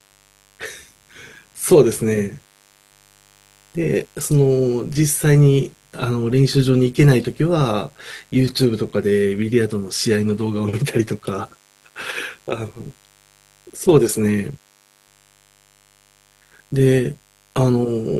そうですね。で、その、実際に、あの、練習場に行けないときは、YouTube とかでビリヤードの試合の動画を見たりとか、あの、そうですね。で、あの、